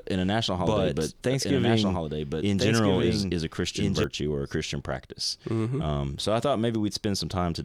but uh, in a national holiday. But Thanksgiving in general is is a Christian virtue or a Christian practice. Mm-hmm. Um, so I thought maybe we'd spend some time